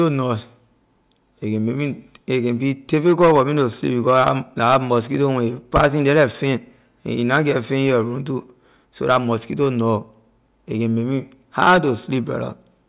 a can make me a can be difficult for me to sleep because la la mosquito when a passing jeh like fan and you na get fan in your room too so la mosquito a can make me hard to sleep brother.